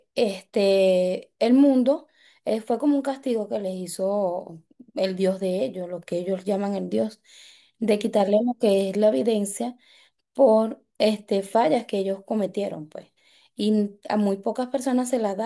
este el mundo eh, fue como un castigo que les hizo el Dios de ellos, lo que ellos llaman el Dios, de quitarle lo que es la evidencia por este fallas que ellos cometieron, pues. Y a muy pocas personas se las